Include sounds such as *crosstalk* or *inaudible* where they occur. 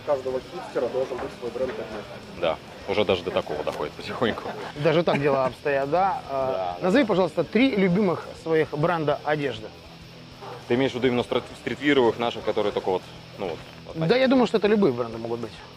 у каждого хипстера должен быть свой бренд одежды. Да, уже даже до такого доходит потихоньку. Даже так дела обстоят, *laughs* э, да? Назови, пожалуйста, три любимых своих бренда одежды. Ты имеешь в виду именно стритвировых наших, которые только вот, ну вот. Да, я думаю, что это любые бренды могут быть.